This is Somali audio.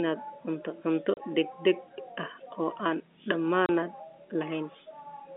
inaad cunto cunto degdeg ah oo aan dammaanad lahayn.